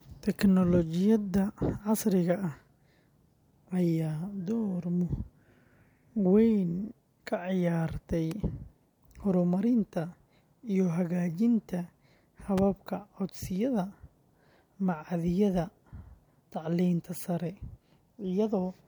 Tignoolajiyada casriga ah ayaa door weyn ka ciyaartay horumarinta iyo hagaajinta hababka codsiyada machadyada tacliinta sare, iyadoo